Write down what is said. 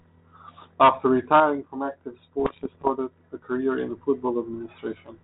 After retiring from active sports he started a career in football administration.